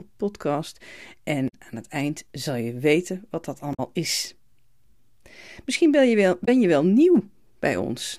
Podcast en aan het eind zal je weten wat dat allemaal is. Misschien ben je wel, ben je wel nieuw bij ons.